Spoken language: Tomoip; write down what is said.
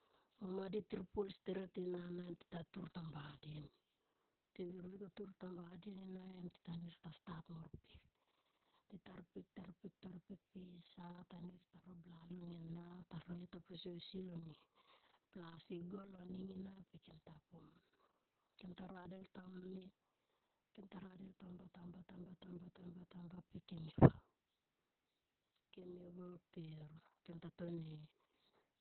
Noma di tirpul steret ena na em tita tur tam ba den tibirbir ta tur tam ba den ena en tita nir tita stat mo rpek tita rpek ta rpek pisa tanir taro blalon ena ta rone taposie ausi lone plasi gol aning ena pe kem ta pu. Kem ta radel tame. kemta radel tam ba tamba. tamba. tamba. tamba pe ikem e va. kem e va per kem ta to ne